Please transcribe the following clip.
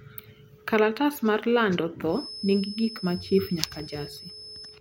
kalatas mar lando tho nigi gik ma chif nyaka jasi